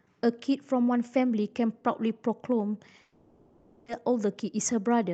a kid from one family can proudly proclaim another older kid is her brother